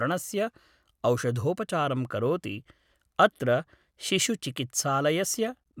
व्रणस्य औषधोपचारं करोति अत्र शिशुचिकित्सालयस्य